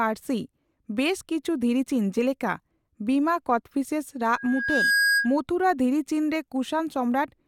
ᱯᱟᱹᱨᱥᱤ ᱵᱮᱥ ᱠᱤᱪᱷᱩ ᱫᱷᱤᱨᱤ ᱪᱤᱱ, ᱡᱮᱞᱮᱠᱟ ᱵᱤᱢᱟ ᱠᱚᱫᱯᱷᱤᱥᱮᱥᱼ ᱨᱟᱜ ᱢᱩᱴᱷᱟᱹᱱ ᱢᱚᱛᱷᱩᱨᱟ ᱫᱷᱤᱨᱤᱪᱤᱱᱨᱮ ᱠᱩᱥᱟᱱ ᱥᱚᱢᱨᱟᱴ